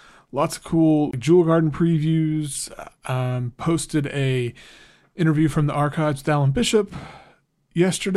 Lots of cool like Jewel Garden previews. Um, posted a interview from the archives with Alan Bishop yesterday.